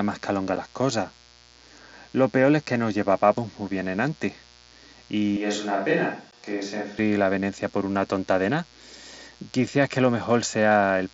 namás qu'alonga las cosas. Lo peol es que nos llevavamus mu bien enantis, i es una pena que s'enfríi l'avenencia por una tontá de ná... Quiciás que lo mejol sea el